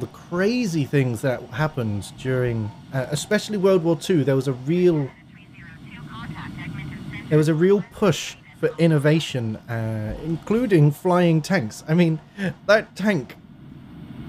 the crazy things that happened during, uh, especially World War Two. There was a real there was a real push for innovation, uh, including flying tanks. I mean, that tank.